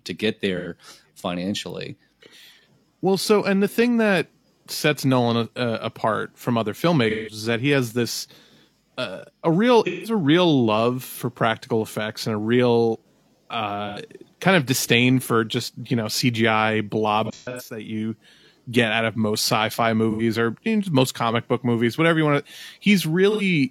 to get there financially well so and the thing that sets Nolan uh, apart from other filmmakers is that he has this uh, a real real love for practical effects and a real uh, kind of disdain for just you know CGI blob fest that you get out of most sci-fi movies or you know, most comic book movies, whatever you want to. He's really